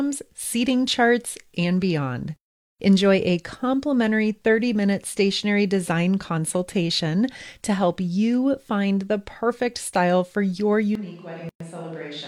seating charts, and beyond. Enjoy a complimentary 30 minute stationery design consultation to help you find the perfect style for your unique wedding celebration.